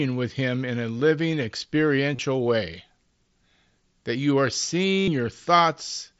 with him in a living, experiential way. That you are seeing your thoughts,